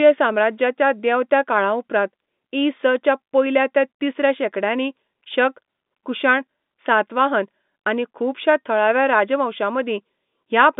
साम्राज्याच्या देंवत्या काळाउपरांत इ.स.च्या पयल्या ते तिसऱ्या शेंकड्यांनी शक, कुशाण, सातवाहन आनी खुबश्या थळाव्या राजवंशांमदीं ह्या